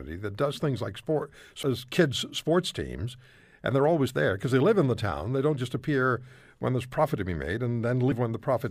that does things like sport uh, kids sports teams and they're always there because they live in the town they don't just appear when there's profit to be made and then leave when the profit